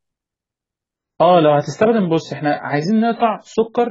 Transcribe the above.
اه لو هتستخدم بص احنا عايزين نقطع سكر